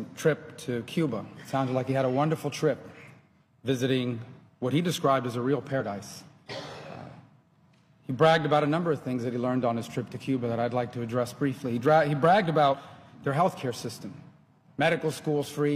trip to Cuba. It sounded like he had a wonderful trip visiting what he described as a real paradise. Uh, he bragged about a number of things that he learned on his trip to Cuba that I'd like to address briefly. He, he bragged about their healthcare system. Medical school's free,